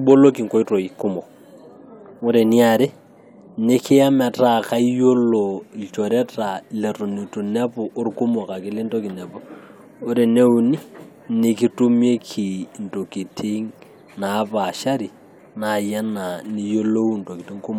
boloki nkoitoi kumok. Ore eniare, nikiya metaa kaiyiolo ilnchoreta leton itu nepu orkumok ake lintoki ainepu. Ore eneuni, nikitumieki intokiting' napaashari, nai enaa niyiolou intokiting'